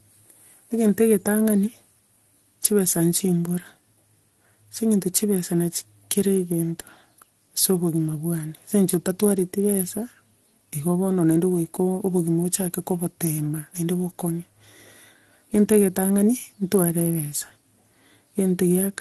egento egetang'ani, chibesa nchimbora, ase eng'encho chibesa nachio kera egento, ase obogima bwane, ase eng'encho ntatwareti besa, igo bono naende goika obogima ochake kobotema, naende bokong'e. Egento egetang'ani, ntware ebesa, egento kia